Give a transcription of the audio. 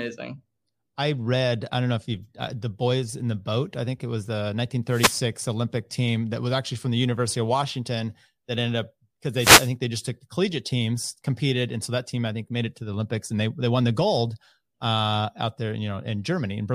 amazing. I read, I don't know if you've, uh, the boys in the boat, I think it was the 1936 Olympic team that was actually from the University of Washington that ended up, because they, I think they just took the collegiate teams, competed. And so that team, I think, made it to the Olympics and they, they won the gold uh, out there, you know, in Germany, in